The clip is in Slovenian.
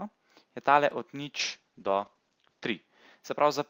je tale od nič do 3. Se pravi,